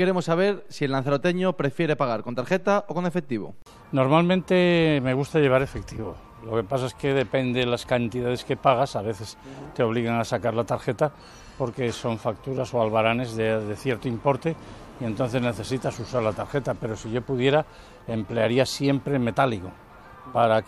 queremos saber si el lanzaroteño prefiere pagar con tarjeta o con efectivo. Normalmente me gusta llevar efectivo. Lo que pasa es que depende de las cantidades que pagas, a veces te obligan a sacar la tarjeta porque son facturas o albaranes de, cierto importe y entonces necesitas usar la tarjeta, pero si yo pudiera emplearía siempre metálico para